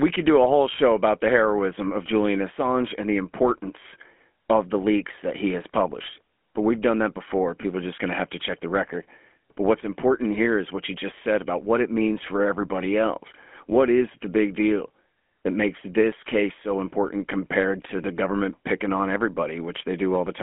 we could do a whole show about the heroism of Julian Assange and the importance of the leaks that he has published. But we've done that before. People are just going to have to check the record. But what's important here is what you just said about what it means for everybody else. What is the big deal that makes this case so important compared to the government picking on everybody, which they do all the